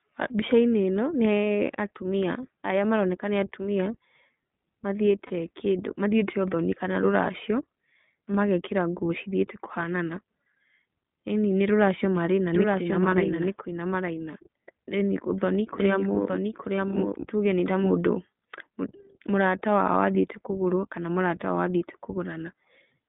Mbica-inĩ ĩno nĩ atumia, arĩa maroneka nĩ atumia, mathiĩte ũthoni kana rũracio magekĩra nguo cithiĩte kũhanana. Eni nĩ rũracio marĩ na nĩ kũina maraina ũthoni, tuge nĩ ta mũndũ, mũrata wao athiĩte kũgũrwo kana mũrata wao athiĩte kũgũrana,